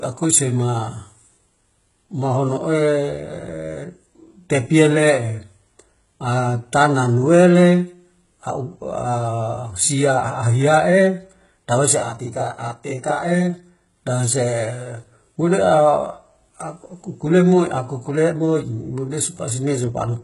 akuse ma mahono tepia le'e tanan nuele au sia ahiyae dawese tika ateka'e dawese hude kkukulemoi akukule moi budesi pasimesi anu